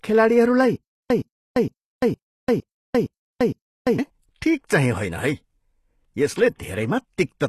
खेलाडीहरूलाई ठिकचाहिँ होइन है। यसले धेरैमा तिक्तता